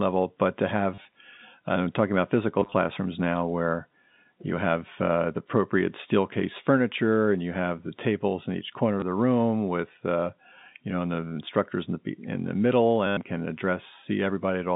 level, but to have uh, I'm talking about physical classrooms now where you have uh, the appropriate Steelcase furniture and you have the tables in each corner of the room with uh, you know and the instructors in the in the middle and can address see everybody at all